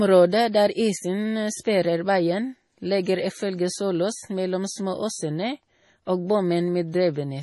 Området der isen sperrer veien ligger ifølge Solås mellom smååsene og bommen ved Drivenes.